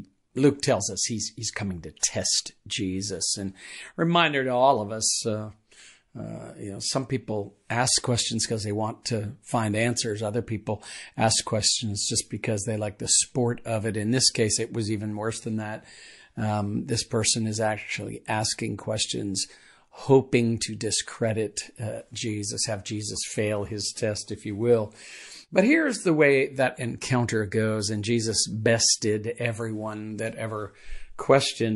Luke tells us he's he's coming to test Jesus. And reminder to all of us, uh, uh, you know, some people ask questions because they want to find answers. Other people ask questions just because they like the sport of it. In this case, it was even worse than that. Um, this person is actually asking questions hoping to discredit uh, Jesus, have Jesus fail his test, if you will. But here's the way that encounter goes, and Jesus bested everyone that ever questioned